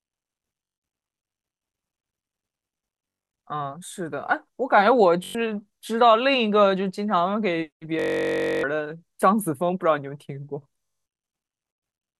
嗯，是的，哎，我感觉我就是知道另一个，就经常给别的张子枫，不知道你有没有听过？